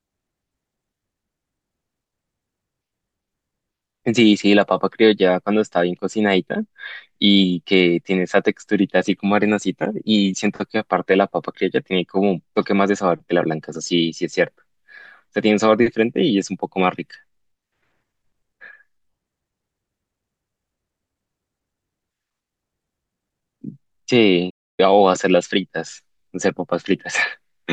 Sí, sí, la papa criolla cuando está bien cocinadita y que tiene esa texturita así como arenosita y siento que aparte de la papa criolla tiene como un toque más de sabor que la blanca, eso sí, sí es cierto. O sea, tiene un sabor diferente y es un poco más rica. Sí, o hacer las fritas, hacer papas fritas.